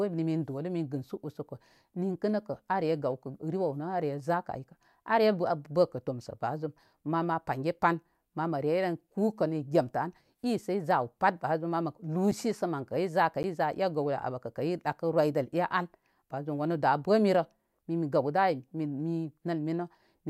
bəmi min dolu min gənsu usoko. inkə nəkə a re gawkə rɨw aw nə re zakə ay are ba bəkə tomsə ba zum mən ma pange pag mən mə reyren kukə ni gentə an isə i za aw pat bazum mən mə lusi sə mənkə i za kə i za e gəwlə abə kə i kə i ɗaki roydəl e aw ba zum wənə da bə mirə mi mi gəw ɗa ay. Mi nəl minə